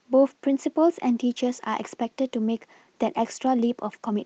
both principals and teachers are expected to make that extra leap of